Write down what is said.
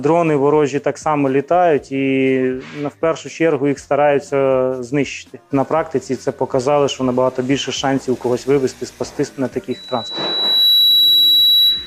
дрони ворожі так само літають, і в першу чергу їх стараються знищити. На практиці це показали, що набагато більше шансів когось вивезти, спасти на таких транспортах.